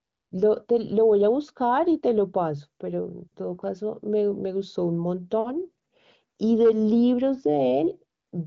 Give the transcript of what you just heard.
Lo, te- lo voy a buscar y te lo paso, pero en todo caso me, me gustó un montón. Y de libros de él,